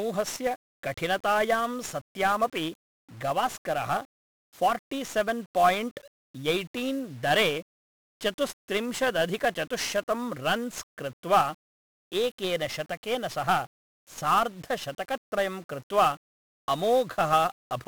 स्वसमूहस्य कठिनतायां सत्यामपि, गवास्करः फार्टिसेवेन् पायिण्ट् यैय्टीन् दरे चतुस्त्रिंशदधिकचतुश्शतं रन्स् कृत्वा, एकेन शतकेन सह सार्धशतकत्रयं कृत्वा, अमोघः